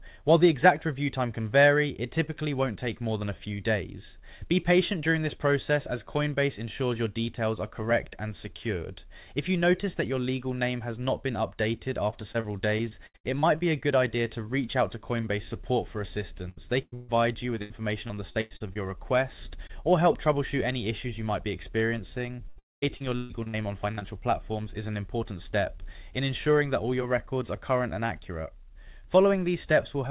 While the exact review time can vary, it typically won't take more than a few days. Be patient during this process as Coinbase ensures your details are correct and secured. If you notice that your legal name has not been updated after several days, it might be a good idea to reach out to Coinbase support for assistance. They can provide you with information on the the status of your request, or help troubleshoot any issues you might be experiencing. Updating your legal name on financial platforms is an important step in ensuring that all your records are current and accurate. Following these steps will